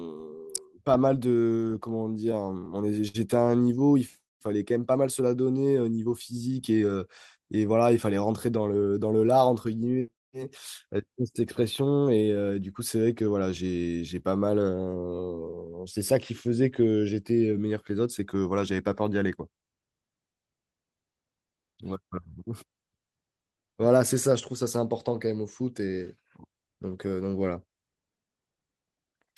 pas mal de comment dire. On est- j'étais à un niveau, où il fallait quand même pas mal se la donner au niveau physique et euh, et voilà, il fallait rentrer dans le dans le lard entre guillemets euh, cette expression et euh, du coup c'est vrai que voilà j'ai j'ai pas mal. euh, c'est ça qui faisait que j'étais meilleur que les autres, c'est que voilà j'avais pas peur d'y aller quoi. Ouais, Voilà, Voilà, c'est ça. Je trouve ça c'est important quand même au foot et Donc, euh, donc voilà.